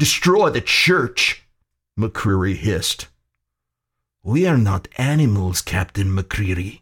destroy the church, McCreary hissed. We are not animals, Captain McCreary,